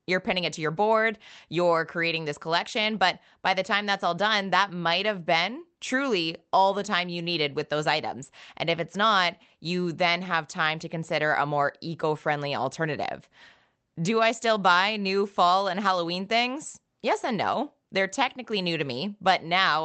You're pinning it to your board, you're creating this collection. But by the time that's all done, that might have been truly all the time you needed with those items. And if it's not, you then have time to consider a more eco friendly alternative. Do I still buy new fall and Halloween things? Yes and no. They're technically new to me, but now